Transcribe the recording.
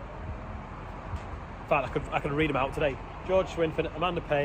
in fact I could, I could read them out today George Swinford, Amanda Payne